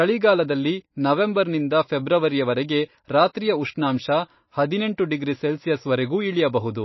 ಚಳಿಗಾಲದಲ್ಲಿ, ನವೆಂಬರ್ನಿಂದ ಫೆಬ್ರವರಿಯವರೆಗೆ, ರಾತ್ರಿಯ ಉಷ್ಣಾಂಶ ಹದಿನೆಂಟು ಡಿಗ್ರಿ ಸೆಲ್ಸಿಯಸ್ವರೆಗೂ ಇಳಿಯಬಹುದು.